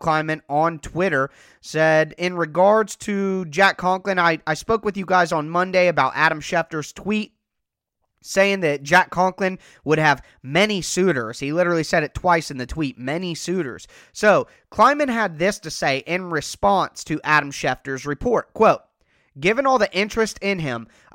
Kleiman on Twitter said, in regards to Jack Conklin, I, I spoke with you guys on Monday about Adam Schefter's tweet saying that Jack Conklin would have many suitors. He literally said it twice in the tweet, many suitors. So Kleiman had this to say in response to Adam Schefter's report. Quote, Given all the interest in him,